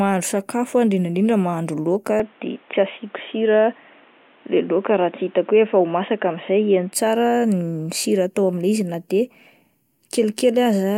mahandro sakafo ah indrindra indrindra mahandro laoka de tsy asiko sira le laoka raha tsy hitako hoe efa ho masaka amin'izay heno tsara ny sira atao amin'ilay izy na de kelikely aza